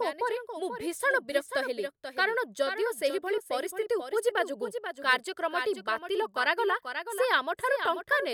ମ୍ୟାନେଜରଙ୍କ ଉପରେ ମୁଁ ଭୀଷଣ ବିରକ୍ତ ହେଲି କାରଣ ଯଦିଓ ସେହିଭଳି ପରିସ୍ଥିତି ଉପୁଜିବା ଯୋଗୁଁ କାର୍ଯ୍ୟକ୍ରମଟି ବାତିଲ କରାଗଲା ସେ ଆମଠାରୁ